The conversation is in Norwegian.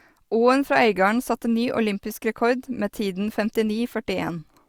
Oen fra Øygarden satte ny olympisk rekord med tiden 59,41.